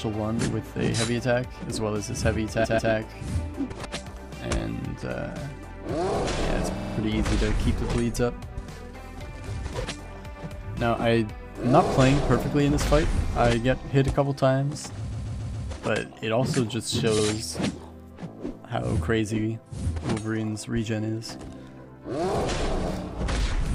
one with a heavy attack, as well as his heavy attack. And uh, yeah, it's pretty easy to keep the bleeds up. Now, I'm not playing perfectly in this fight. I get hit a couple times, but it also just shows how crazy Wolverine's regen is.